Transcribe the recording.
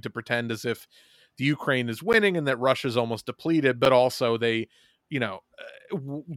to pretend as if the Ukraine is winning and that Russia's almost depleted, but also they, you know, uh,